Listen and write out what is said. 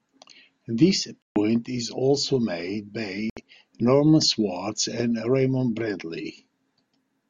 This point is also made by Norman Swartz and Raymond Bradley.